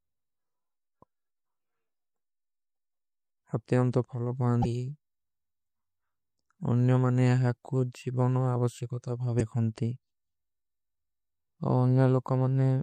ଅପତେ ଅଂତୋ ଫଲଵାନତୀ ଅନ୍ଯୋ। ମାନେ ଆଖୁ ଜିଵନୋ ଆବସୀକୋତା ଭାଵେ ଦେଖନତୀ ଔର ଅନ୍ଯା। ଲୋକା ମାନେ